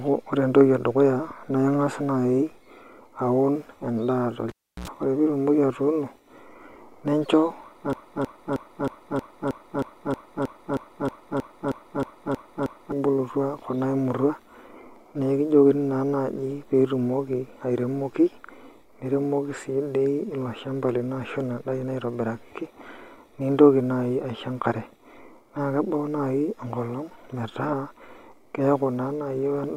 ore entoki edukuya naa angas nai aun endaa tolchamba, ore piitumoki atuuno nincho etubulutua kuna aimurhua nekijokini naa naaji piitumoki airemoki niremoki dii sii olchamba lino aitibiraki nitoki nai aisho engare Naa kebul nai engolong metaa keeku naa nai ewo en'daa